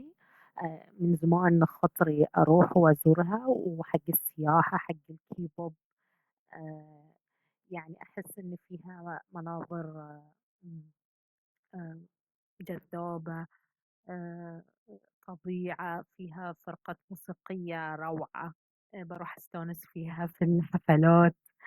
من زمان خاطري اروح وأزورها وحق السياحة وحق الكيبوب ايه يعني احس ان فيها مناظر ايه جذابة ايه طبيعة فيها فرقات موسيقية روعة بروح استانس فيها في الحفلات